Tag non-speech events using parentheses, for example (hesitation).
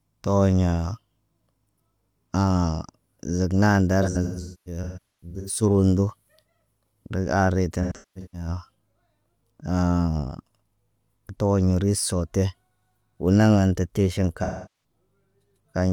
tooɲaa. (hesitation) zəg naa ndar zazə zoyo bur sunduru. Ɗə arete tə ooɲõ. (hesitation) toɲ ris soote wo naŋga tə tiʃiŋg